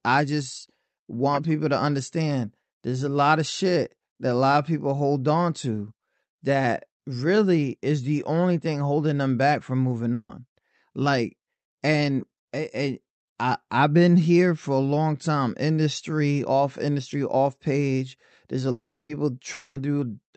I just want people to understand there's a lot of shit that a lot of people hold on to that really is the only thing holding them back from moving on. Like, and, and I, I've been here for a long time, industry, off industry, off page. There's a people trying do